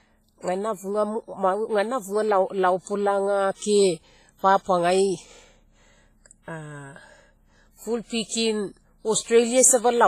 gaina afuga laopolaga ke fapagai fruit picking australia safa